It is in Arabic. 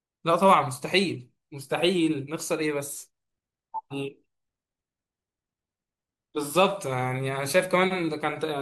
لا طبعا مستحيل مستحيل نخسر إيه بس يعني بالظبط يعني أنا شايف كمان ده كان أنا